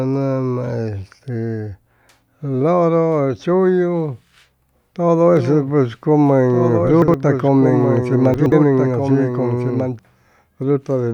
nama este loro chuyu todo ese pues comen fruta comen se mantienen asi con fruta de